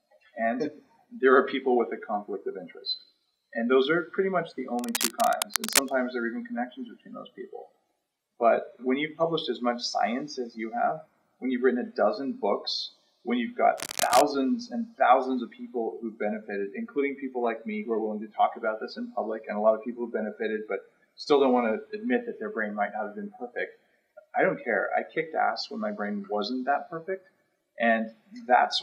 And there are people with a conflict of interest. And those are pretty much the only two kinds. And sometimes there are even connections between those people. But when you've published as much science as you have, when you've written a dozen books, when you've got thousands and thousands of people who've benefited, including people like me who are willing to talk about this in public, and a lot of people who benefited but still don't want to admit that their brain might not have been perfect. I don't care. I kicked ass when my brain wasn't that perfect, and that